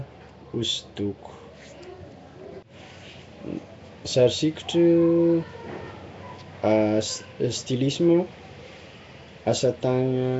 hosodoko, sary sikotra, stylisma, asa tagnagna.